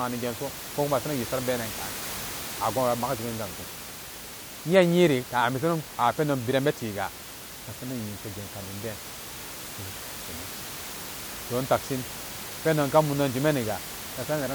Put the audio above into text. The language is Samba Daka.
naga ni genso komima a saranan wi sarum benan kan a gonbe maga jegen kajum inye in nyiri ka masanan a pendon biran bete ga masanan in nyiso gen kanin ben ɛ semen don takshin pendon gammumdon jime niga masaran neran